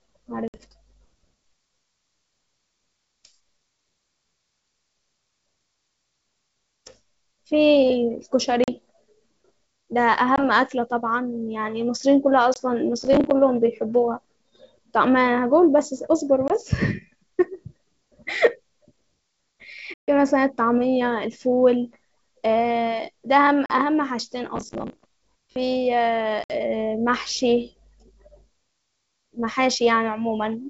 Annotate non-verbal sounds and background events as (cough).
عرفت في الكشري ده اهم اكلة طبعا يعني المصريين كلها اصلا المصريين كلهم بيحبوها طب ما انا هقول بس اصبر بس (laughs) مثلا الطعمية الفول آه ده اهم اهم حاجتين اصلا في آه، آه، محشي محاشي يعني عموما